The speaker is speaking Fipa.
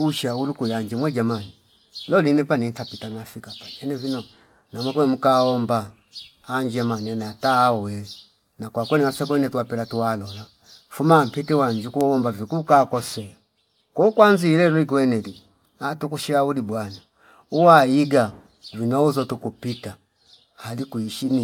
ushauri kulanji mwe jamani loline paninka pita nafika patini vino namakwe mkaomba anji ya maneno yatawe na kwakwene asekwene tuwapela tuwalola fuma mpiti wanjiku omba viku kasoea ko kwanzile likweneli atu kushauri bwana uwaiga vinauzo tukupita ali kwishi